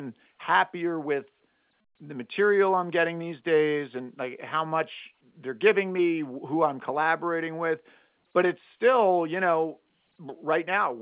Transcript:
happier with the material I'm getting these days and like how much they're giving me, who I'm collaborating with but it's still, you know, right now